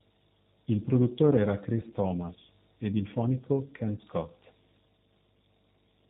Il produttore era Chris Thomas, ed il fonico Ken Scott.